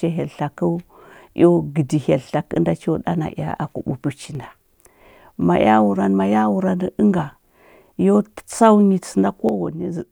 cha hyel tlakəu eo gədi hyel tlakə ənda cho ɗa na ea aku ɓupuchi. Ma ea ma ya wurandə ənga, yo tsau nyi sənda kowane zər